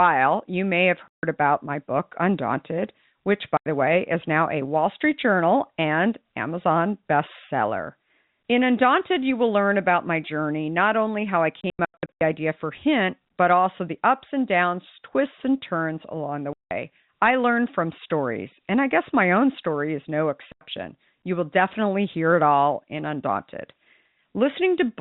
while, you may have heard about my book, Undaunted, which, by the way, is now a Wall Street Journal and Amazon bestseller. In Undaunted, you will learn about my journey, not only how I came up with the idea for Hint, but also the ups and downs, twists and turns along the way. I learn from stories, and I guess my own story is no exception. You will definitely hear it all in Undaunted. Listening to